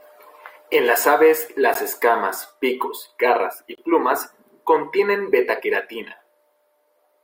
En las aves, las escamas, picos, garras y plumas contienen beta-queratina.